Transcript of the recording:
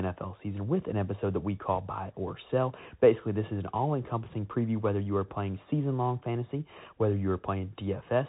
NFL season with an episode that we call Buy or Sell. Basically, this is an all encompassing preview whether you are playing season long fantasy, whether you are playing DFS,